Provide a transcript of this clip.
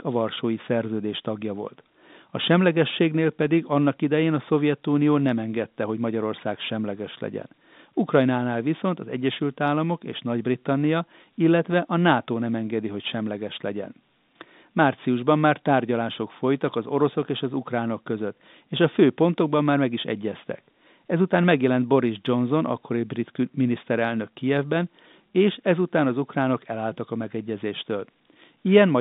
a Varsói Szerződés tagja volt. A semlegességnél pedig annak idején a Szovjetunió nem engedte, hogy Magyarország semleges legyen. Ukrajnánál viszont az Egyesült Államok és Nagy-Britannia, illetve a NATO nem engedi, hogy semleges legyen. Márciusban már tárgyalások folytak az oroszok és az ukránok között, és a fő pontokban már meg is egyeztek. Ezután megjelent Boris Johnson, akkori brit miniszterelnök Kievben, és ezután az ukránok elálltak a megegyezéstől. Ilyen